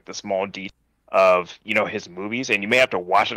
the small details of you know his movies, and you may have to watch it